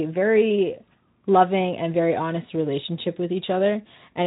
very loving and very honest relationship with each other. And